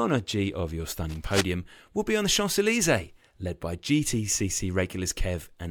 honour G of your stunning podium, will be on the Champs Elysees, led by GTCC regulars Kev and